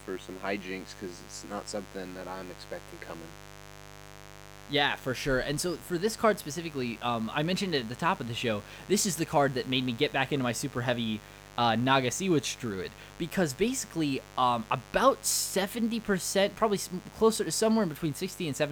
for some hijinks because it's not something that I'm expecting coming. Yeah, for sure. And so for this card specifically, um, I mentioned at the top of the show, this is the card that made me get back into my super heavy uh, Witch Druid because basically um, about 70%, probably closer to somewhere in between 60 and